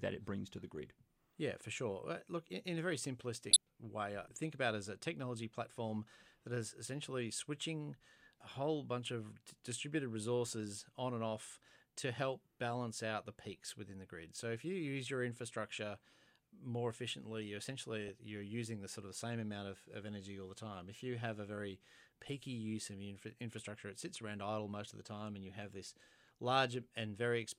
that it brings to the grid? Yeah, for sure. Uh, look, in a very simplistic way, I uh, think about it as a technology platform that is essentially switching a whole bunch of distributed resources on and off to help balance out the peaks within the grid. So if you use your infrastructure more efficiently, you're essentially you're using the sort of the same amount of, of energy all the time. If you have a very peaky use of infra- infrastructure, it sits around idle most of the time, and you have this large and very